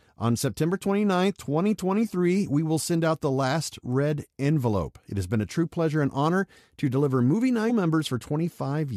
on September 29th, 2023, we will send out the last red envelope. It has been a true pleasure and honor to deliver movie nights members for 25